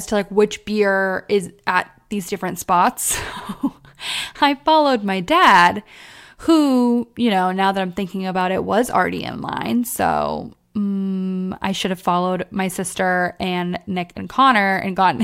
to like which beer is at these different spots. I followed my dad who, you know, now that I'm thinking about it was already in line. So mm, I should have followed my sister and Nick and Connor and gotten